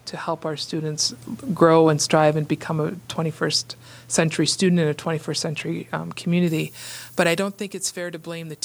to help our students grow and strive and become a 21st century student in a 21st century um, community. But I don't think it's fair to blame the